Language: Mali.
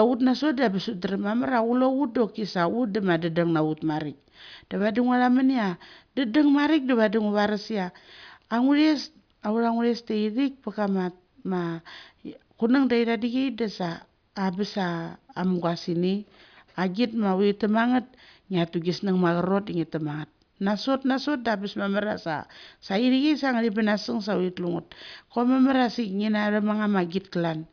klout nasot da bes utdrem mamar ia kule ut doki sa ut da ma da dam na ut marik, vadi ngathamun ia du dung marik da vadi ngu varus ia. Angures, auth ngures taithik pakam kunang da ithadik da sa abes a amu gasini. Agit ma uthi tama ngath, ngia tugisnug ma churot de ngi tam ma ngat. Nasot, na sot da bes mamar a sa, sa ithi ai sa ngathi bun asung sa uti tlunsath. Cho mamar ia ngina raknama gir klan.